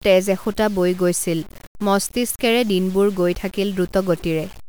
তেজ এসোঁতা বৈ গৈছিল মস্তিষ্কেৰে দিনবোৰ গৈ থাকিল দ্ৰুতগতিৰে